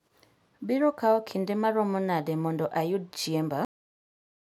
biro kawo kinde maromo nade mondo ayud chiemba?